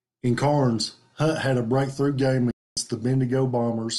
In Cairns, Hunt had a breakthrough game against the Bendigo Bombers